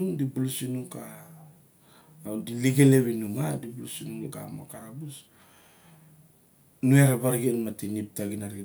inung a di e bulus inung lagamo ka karabus. Nu ere ba araxen ma tinip taxin